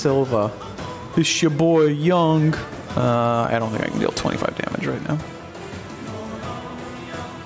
Silva. This your boy, Young. Uh, I don't think I can deal 25 damage right now.